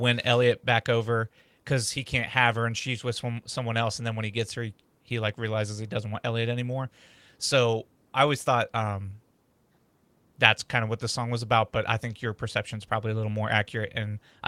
win Elliot back over because he can't have her and she's with some, someone else. And then when he gets her, he, he like realizes he doesn't want Elliot anymore. So I always thought um, that's kind of what the song was about. But I think your perception is probably a little more accurate and I